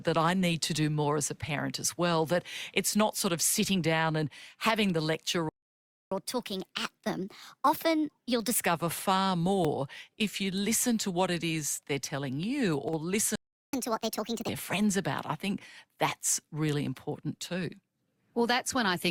that I need to do more as a parent as well. That it's not sort of sitting down and having the lecture or talking at them. Often you'll discover far more if you listen to what it is they're telling you or listen to what they're talking to their friends about. I think that's really important too. Well, that's when I think